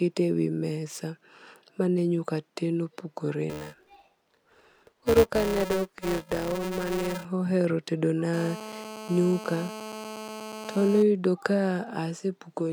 akete e wi mesa ma ne nyuka tee opukore na. Koro ka ne adok ir dawa ma ne ohero tedo na nyuka to ne oyudo ka asepuko